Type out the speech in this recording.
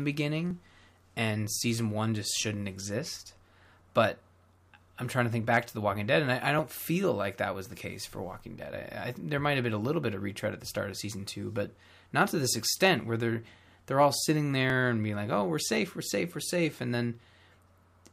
beginning and season 1 just shouldn't exist. But I'm trying to think back to The Walking Dead, and I, I don't feel like that was the case for Walking Dead. I, I, there might have been a little bit of retread at the start of season two, but not to this extent where they're they're all sitting there and being like, "Oh, we're safe, we're safe, we're safe," and then